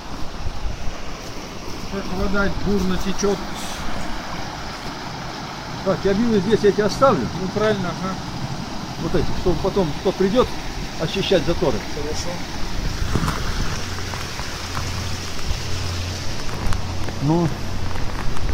Сейчас вода бурно течет. Так, я бил здесь эти оставлю. Ну правильно, ага. Вот эти, чтобы потом кто придет очищать заторы. Хорошо. Ну.